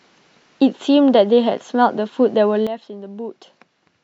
IT seemed that they had smelt the food that were left in the boot